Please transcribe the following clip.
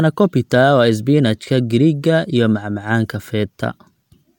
Spanakopita waa isbinaajka Giriigga iyo macmacaanka feta.